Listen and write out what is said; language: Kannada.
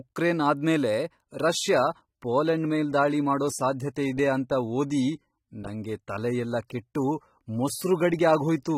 ಉಕ್ರೇನ್ ಆದ್ಮೇಲೆ ರಷ್ಯಾ ಪೋಲೆಂಡ್ ಮೇಲ್ ದಾಳಿ ಮಾಡೋ ಸಾಧ್ಯತೆಯಿದೆ ಅಂತ ಓದಿ ನಂಗೆ ತಲೆಯೆಲ್ಲ ಕೆಟ್ಟು ಮೊಸ್ರು ಗಡಿಗೆ ಆಗ್ಹೋಯ್ತು.